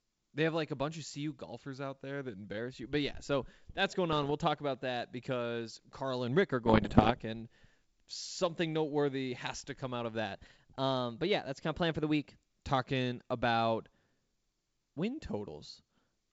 they have like a bunch of CU golfers out there that embarrass you. But yeah, so that's going on. We'll talk about that because Karl and Rick are going to talk, and something noteworthy has to come out of that. Um, but yeah, that's kind of plan for the week. Talking about win totals.